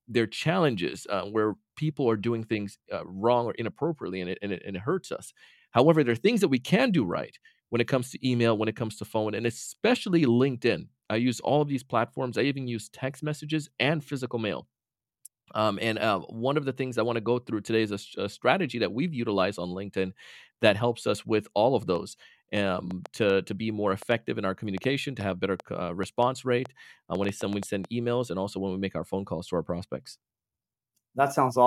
there challenges uh, where people are doing things uh, wrong or inappropriately, and it, and it and it hurts us. However, there are things that we can do right when it comes to email, when it comes to phone, and especially LinkedIn I use all of these platforms. I even use text messages and physical mail. Um, and uh, one of the things I want to go through today is a, a, strategy that we've utilized on LinkedIn that helps us with all of those um, to to be more effective in our communication, to have better uh, response rate uh, when we send emails, and also when we make our phone calls to our prospects. That sounds